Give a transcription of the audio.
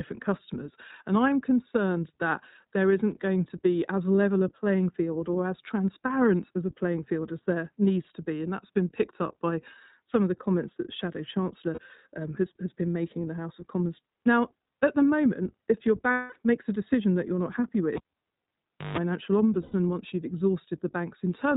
different customers. And I'm concerned that there isn't going to be as level a playing field or as transparent as a playing field as there needs to be. And that's been picked up by some of the comments that Shadow Chancellor um, has, has been making in the House of Commons. Now, at the moment, if your bank makes a decision that you're not happy with, financial ombudsman once you've exhausted the bank's internal